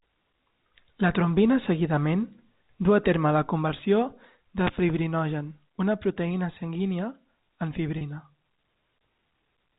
La trombina seguidament, duu a terme la conversió de fibrinogen, una proteïna sanguínia, en fibrina.